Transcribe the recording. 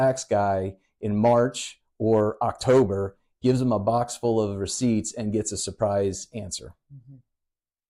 tax guy in March or October, gives them a box full of receipts, and gets a surprise answer. Mm-hmm.